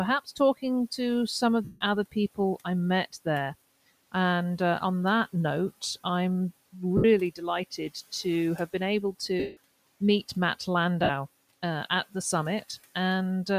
perhaps talking to some of other people I met there. And uh, on that note, I'm really delighted to have been able to meet Matt Landau uh, at the summit and